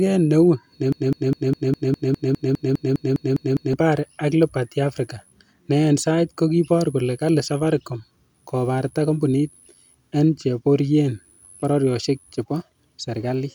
neu nemi Nyambere ak Liberty Afrika, ne en sait kokibor kole kali safaricom kobarta kompunit en cheboryen boriosiek che bo serkalit.